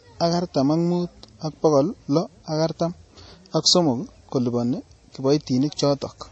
ak artam ak mut ak bokol lo ak artam.ak somok. koliponi kiboitinik chotok.